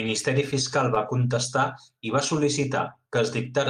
Ministeri Fiscal va contestar i va sol·licitar que es dictara